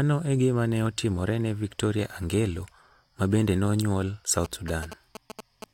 Mano e gima ne otimore ne Victoria Angelo, ma bende ne onyuol South Sudan.